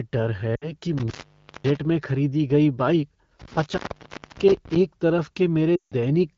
डर है कि में खरीदी गई बाइक एक तरफ के मेरे दैनिक